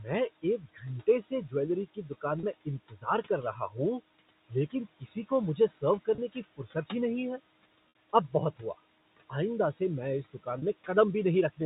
मैं एक घंटा से ज्वैलरी की दुकान में इंतज़ार कर रहा हूँ लेकिन किसी को मुझे सर्व करने की फ़ुरसत ही नहीं है। अब बहुत हुआ, आइंदा से मैं इस दुकान में कदम भी नहीं रखने